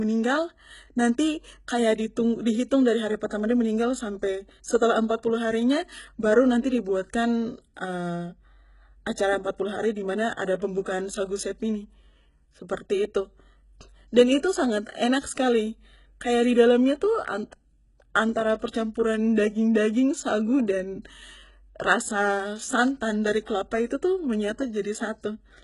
meninggal nanti kaya di tunggu di hitung dari hari pertama de meninggal sampe setelah empat puluh harinya baru nanti di buatkan acara empat puluh hari ini dimana ada pembukaan sagu sep ini seperti itu dan itu sangat enak skali kaya di dalamnya tuh antara percampuran antara daging daging sagu dan rasa santan dari kelapanya itu tuh menyatu jadi satu